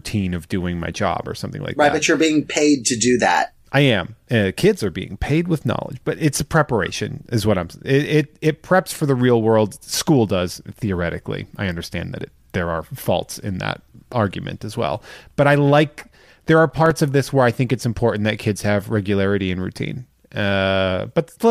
routine of doing my job or something like right, that. Right. But you're being paid to do that. I am. Uh, kids are being paid with knowledge, but it's a preparation, is what I'm. It, it, it preps for the real world. School does theoretically. I understand that it, there are faults in that argument as well, but I like there are parts of this where I think it's important that kids have regularity and routine. Uh, but let